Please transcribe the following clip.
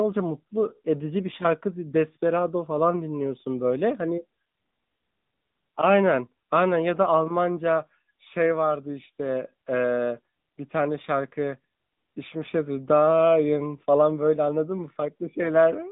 mutlu edici bir şarkı Desperado falan dinliyorsun böyle. Hani aynen, aynen ya da Almanca şey vardı işte eee, bir tane şarkı İşmiş yazıyor. Dayın falan böyle anladın mı? Farklı şeyler.